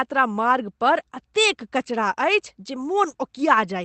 यात्रा मार्गपर एतेक कचरा अछि जे मोन ओकिया